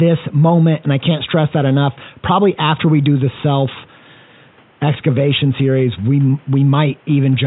this moment? And I can't stress that enough. Probably after we do the self excavation series. We we might even